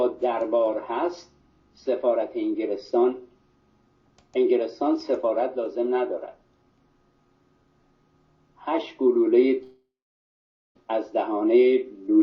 دربار هست سفارت انگلستان انگلستان سفارت لازم ندارد هشت گلوله از دهانه